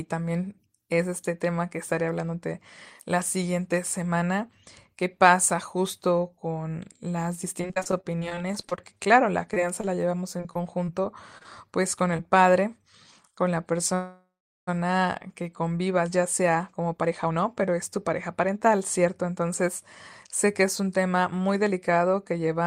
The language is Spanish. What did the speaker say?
también es este tema que estaré hablándote la siguiente semana, que pasa justo con las distintas opiniones, porque claro, la crianza la llevamos en conjunto, pues con el padre, con la persona que convivas, ya sea como pareja o no, pero es tu pareja parental, ¿cierto? Entonces, sé que es un tema muy delicado que lleva